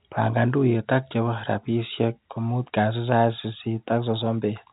Pangan tuiyet ak chebo rapisiek komut kasit sait sisit ak sosom bet.